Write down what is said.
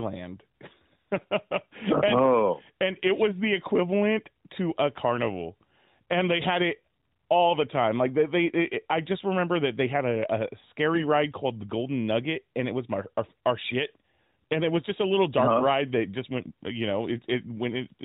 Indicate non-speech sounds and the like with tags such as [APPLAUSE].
Playland. [LAUGHS] and, oh. and it was the equivalent to a carnival. And they had it all the time. Like they, they it, I just remember that they had a, a, scary ride called the Golden Nugget, and it was my our, our shit. And it was just a little dark uh-huh. ride that just went, you know, it, it went